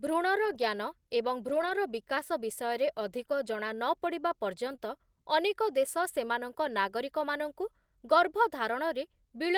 ଭ୍ରୁଣର ଜ୍ଞାନ ଏବଂ ଭ୍ରୁଣର ବିକାଶ ବିଷୟରେ ଅଧିକ ଜଣା ନ ପଡ଼ିବା ପର୍ଯ୍ୟନ୍ତ ଅନେକ ଦେଶ ସେମାନଙ୍କ ନାଗରିକମାନଙ୍କୁ ଗର୍ଭଧାରଣରେ